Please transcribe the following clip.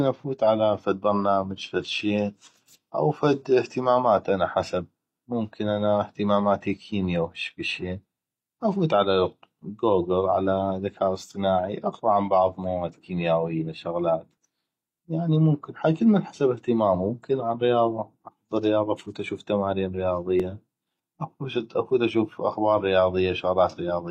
افوت على فدبرنامج فدشي أو فد اهتمامات أنا حسب ممكن انا اهتماماتي كيميا أو هشكل شي افوت على كوكل أو على ذكاء اصطناعي اقرا عن بعض مواد كيمياويه شغلات يعني ممكن هاي كلمن حسب اهتمامو يعني ممكن عالرياضه احب الرياضه افوت اشوف تمارين رياضيه افوت اشوف اخبار رياضيه شغلات